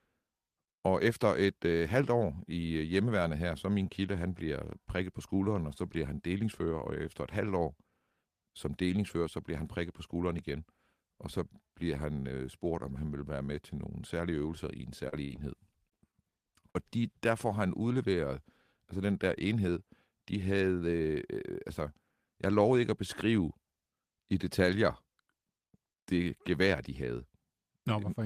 og efter et øh, halvt år i øh, hjemmeværende her, så min kilde, han bliver prikket på skulderen, og så bliver han delingsfører, og efter et halvt år som delingsfører, så bliver han prikket på skulderen igen. Og så bliver han øh, spurgt, om han vil være med til nogle særlige øvelser i en særlig enhed. Og de, der får han udleveret, altså den der enhed, de havde, øh, øh, altså, jeg lovede ikke at beskrive i detaljer det gevær, de havde. Nå, hvorfor